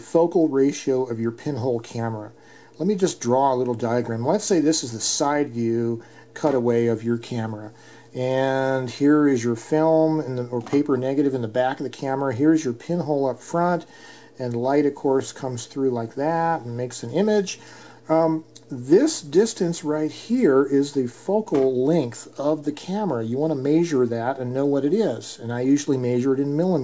focal ratio of your pinhole camera, let me just draw a little diagram. Let's say this is the side view cutaway of your camera. And here is your film the, or paper negative in the back of the camera. Here's your pinhole up front. And light, of course, comes through like that and makes an image. Um, this distance right here is the focal length of the camera. You want to measure that and know what it is. And I usually measure it in